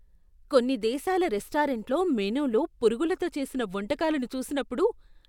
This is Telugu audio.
కొన్ని దేశాల రెస్టారెంట్ల మెనూలో పురుగులతో చేసిన వంటకాలను చూసినప్పుడు,